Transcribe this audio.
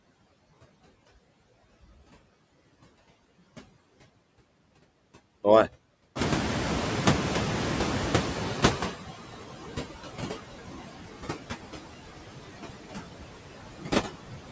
ouais,